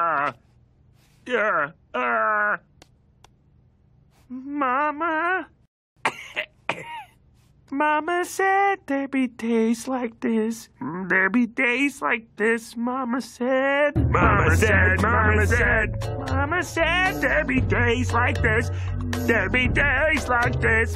uh, yeah, uh, Mama? Mama said there be days like this. Mm, there be days like this, Mama said. Mama said, Mama said. Mama said there be days like this. There be days like this,